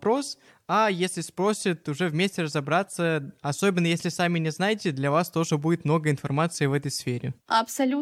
вопрос, а если спросят, уже вместе разобраться, особенно если сами не знаете, для вас тоже будет много информации в этой сфере. Абсолютно,